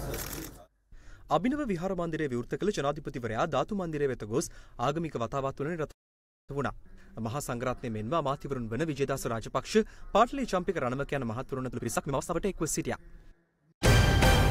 අභිනව විහාර මන්දිරය විවෘත කළ ජනාධිපතිවරයා ධාතු මන්දිරය වෙත ගොස් ආගමික වතාවත් වන රත වුණා. මහා සංග්‍රාත්නය මෙන්ව අමාතිවරුන් වන විජේදාස රාජපක්ෂ පාටලි චම්පික රණමකයන මහත්වරුණ තුළු පිරිසක් මෙම අවස්ථාවට එක්ව සිටියා.